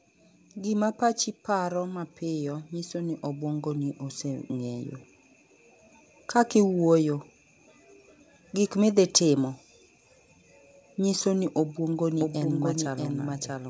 Gi ma pachi paro ma piyo ngiso ni obwongo ni osengeye kaka iwuoyo gik ma idhitimo ngiso ni obwongo ni en ma chalo nade